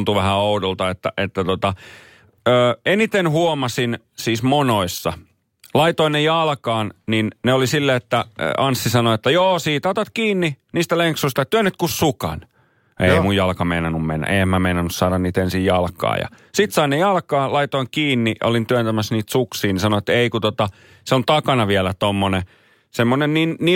vähän oudolta, että, että tota, ö, eniten huomasin siis monoissa. Laitoin ne jalkaan, niin ne oli silleen, että Anssi sanoi, että joo, siitä otat kiinni niistä lenksuista, työ nyt kuin sukan. Ei Joo. mun jalka meinannut mennä. Ei mä meinannut saada niitä ensin jalkaa. Ja sit sain ne jalkaa, laitoin kiinni, olin työntämässä niitä suksiin. Niin sanoin, että ei kun tota, se on takana vielä tommonen semmoinen niin